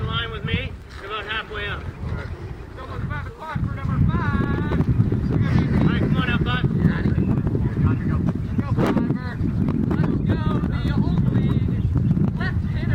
line with me. About halfway up.